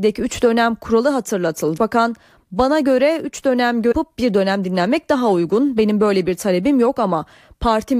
3 dönem kuralı hatırlatıldı. Başbakan bana göre 3 dönem yapıp bir dönem dinlenmek daha uygun. Benim böyle bir talebim yok ama partim